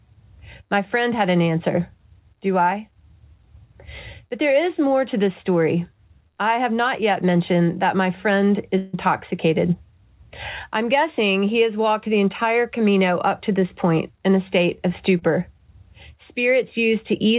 My friend had an answer. Do I? But there is more to this story. I have not yet mentioned that my friend is intoxicated. I'm guessing he has walked the entire Camino up to this point in a state of stupor. Spirits used to ease